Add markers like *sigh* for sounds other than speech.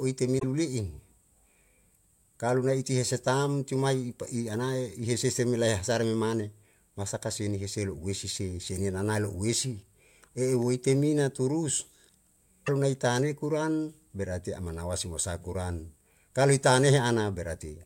oetemina helu le'i kalu nae itie hese tam cuma i *unintelligible* i anae i hesese me lae hasare me mane masa kasini hese lo'ue si, si ni nanae lo'ue si eu oetemina turus kalu nae taane kuran berati a manawa si musae kuran kalo i taane he ana berati